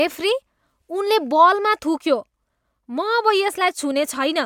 Referee, उनले बलमा थुक्यो। म अब यसलाई छुने छैन।